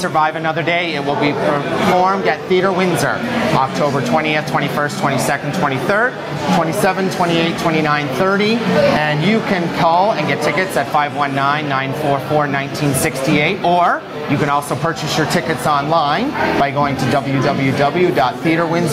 Survive Another Day, it will be performed at Theatre Windsor, October 20th, 21st, 22nd, 23rd. 27, 28, 29, 30. And you can call and get tickets at 519 944 1968 or you can also purchase your tickets online by going to www.theaterwindsor.com.